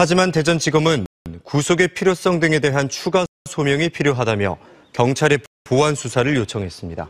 하지만 대전지검은 구속의 필요성 등에 대한 추가 소명이 필요하다며 경찰의 보완 수사를 요청했습니다.